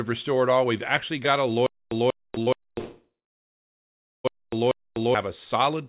of Restore It All, we've actually got a lawyer have a solid